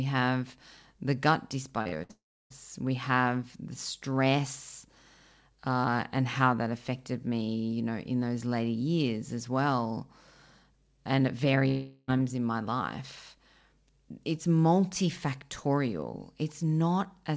have the gut dysbiosis, we have the stress uh, and how that affected me, you know, in those later years as well and at various times in my life. It's multifactorial. It's not as